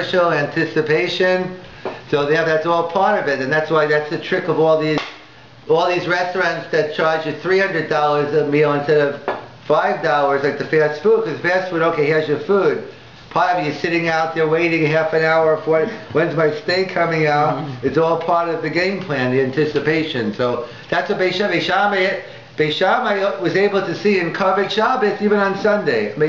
anticipation. So yeah, that's all part of it, and that's why that's the trick of all these all these restaurants that charge you $300 a meal instead of $5, like the fast food, because fast food, okay, here's your food. Part of you sitting out there waiting half an hour for when's my steak coming out. Mm-hmm. It's all part of the game plan, the anticipation. So that's what Beishamai, I was able to see and covered Shabbos even on Sunday.